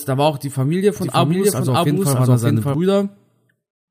da war auch die Familie von Abus, also auf jeden Fall waren da seine Brüder